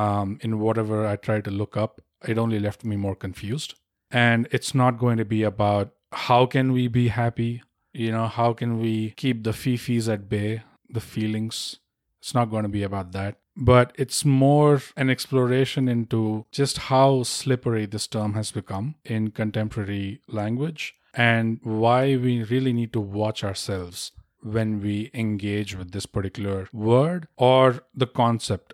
Um, in whatever I try to look up, it only left me more confused. And it's not going to be about how can we be happy? You know, how can we keep the fifis at bay, the feelings? It's not going to be about that. But it's more an exploration into just how slippery this term has become in contemporary language and why we really need to watch ourselves when we engage with this particular word or the concept